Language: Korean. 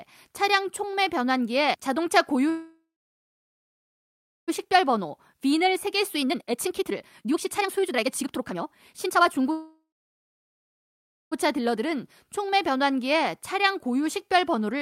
차량 촉매 변환기에 자동차 고유 식별번호 빈을 새길 수 있는 애칭 키트를 뉴욕시 차량 소유주들에게 지급토록 하며 신차와 중고차 딜러들은 촉매 변환기에 차량 고유 식별번호를